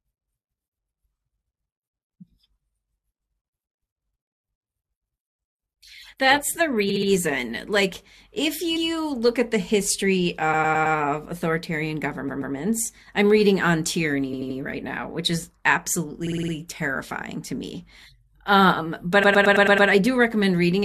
That's the reason. Like, if you look at the history of authoritarian governments, I'm reading On Tyranny right now, which is absolutely terrifying to me Um, but I do recommend reading